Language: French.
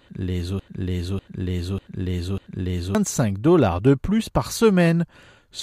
Les 25 dollars de plus par semaine,